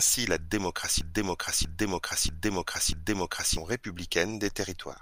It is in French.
ainsi la démocratie républicaine des territoires.